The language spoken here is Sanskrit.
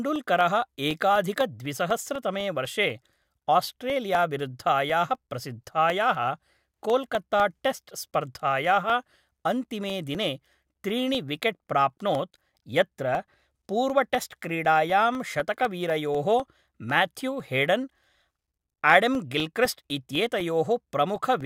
तेण्डूल्करः एकाधिकद्विसहस्रतमे वर्षे आस्ट्रेलियाविरुद्धायाः प्रसिद्धायाः कोल्कत्ताटेस्ट् स्पर्धायाः अन्तिमे दिने त्रीणि विकेट् प्राप्नोत्, यत्र पूर्वटेस्ट्क्रीडायां शतकवीरयोः म्याथ्यूहेडन्, आडम्गिल्क्रिस्ट् इत्येतयोः प्रमुखविकेट्